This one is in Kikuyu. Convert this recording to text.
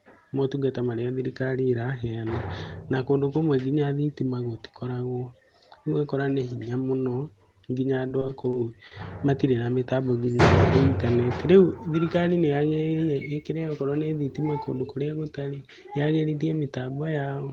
motungata marĩa thirikari ĩraheana. Na kũndũ kũmwe ngĩnya thitima gũtikoragwo, ũgakora nĩ hinya mũno ngĩnya andũ akũu matĩre na mitambo ngĩnya intaneti, reu thirikari nĩyagirĩirwo ĩkĩre kowro nĩ thitima kũndũ kũria gutarĩ, yagĩrĩthie mitambo yao